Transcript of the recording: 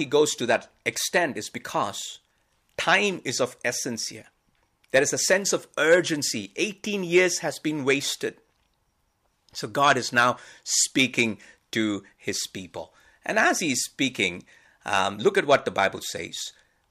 goes to that extent is because Time is of essence here. There is a sense of urgency. 18 years has been wasted. So God is now speaking to his people. And as he is speaking, um, look at what the Bible says.